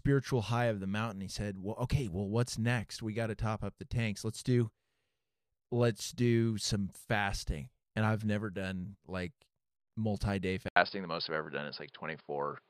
spiritual high of the mountain. He said, "Well, okay, well what's next? We got to top up the tanks. Let's do let's do some fasting." And I've never done like multi-day fasting. The most I've ever done is like 24,